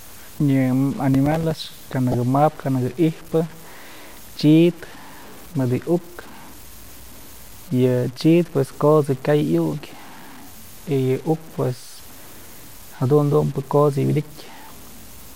Yë animal a'ax kënëk map kënë ijpë chid mëdë yë ukë, yë chid pues kot's yë kyay iukë y yë uk pued jadun dumbë kot's yë wi'idytyë.